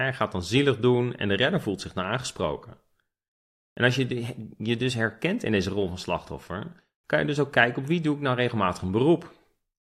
Hij gaat dan zielig doen en de redder voelt zich na aangesproken. En als je je dus herkent in deze rol van slachtoffer, kan je dus ook kijken op wie doe ik nou regelmatig een beroep.